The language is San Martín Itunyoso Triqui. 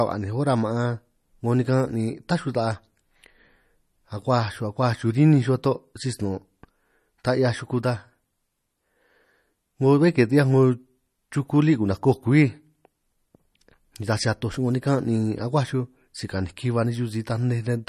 hua'ninj ora maan 'ngo nikan', ni ta xuj taaj akuaj xuj akuaj xuj rininj xuj to sisnu'un', ta 'hiaj xuku ta 'ngo bé ke ta 'hiaj chuku lí ku'naj kokuíj, nitaj si atoj xuj 'ngo nikan' ni akuaj xuj si kaniki ba nej xuj si nitaj nnej riñan nitaj